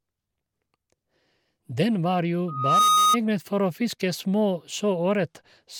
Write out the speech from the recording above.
Den var jo bare beregnet for å fiske små sjøøret,